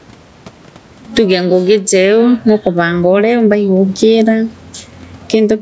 tuge ngugi ju nukubanga uria yumba ii gukiraa gintu